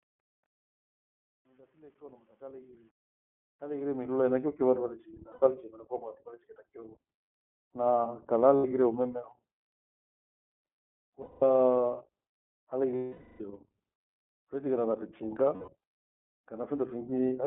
mathaka. Nyinga tilekeho na mathaka haleghire, haleghire milula henacho kio vandu valechighenda, valechighenda kwao mwali valichighenja kio lukwa. Naa kalali igheire umeme ho, walaa haleighire huo. Fuchighenda na fichingaa kana findo fingi